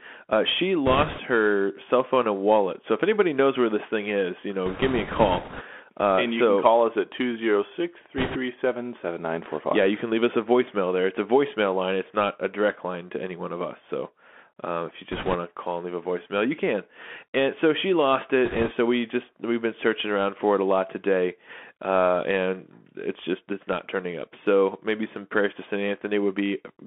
Uh, she lost her cell phone and wallet. So if anybody knows where this thing is, you know, give me a call. Uh, and you so, can call us at 206-337-7945. Yeah, you can leave us a voicemail there. It's a voicemail line. It's not a direct line to any one of us. So um, if you just want to call and leave a voicemail, you can. And so she lost it, and so we just we've been searching around for it a lot today, uh, and it's just it's not turning up. So maybe some prayers to Saint Anthony would be